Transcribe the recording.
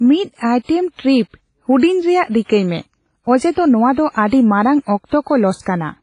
ᱢᱤᱫᱼᱟᱭᱴᱮᱢ trip ᱦᱩᱰᱤᱧ ᱨᱮᱭᱟᱜ ᱨᱤᱠᱟᱹᱭ ᱢᱮ, ᱚᱡᱮᱫᱚ ᱱᱚᱣᱟ ᱫᱚ ᱟᱰᱤ ᱢᱟᱨᱟᱝ ᱚᱠᱛᱚ ᱠᱚ ᱞᱚᱥᱠᱟᱱᱟ ᱾